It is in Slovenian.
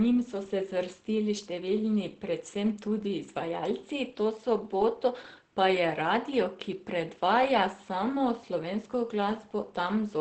njim so se zvrstili številni, predvsem tudi izvajalci, to soboto pa je radio, ki predvaja samo slovensko glasbo tam